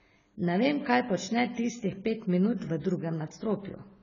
Ne vem, kaj počne tistih pet minut v drugem nadstropju.